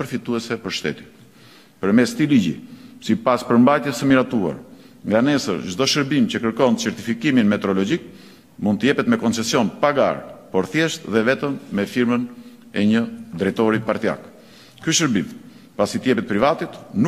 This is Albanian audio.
përfituese për shtetin. Përmes këtij ligji, sipas përmbajtjes së miratuar, nga nesër çdo shërbim që kërkon certifikimin meteorologjik mund të jepet me koncesion pagar garë, por thjesht dhe vetëm me firmën e një drejtori partiak. Ky shërbim, pasi të jepet privatit, nuk